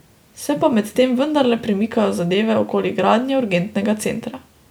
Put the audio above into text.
Se pa medtem vendarle premikajo zadeve okoli gradnje urgentnega centra.